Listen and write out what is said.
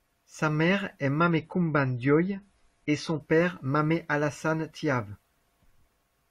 Sa mère est Mame Coumba Ndoye et son père Mame Alassane Thiaw.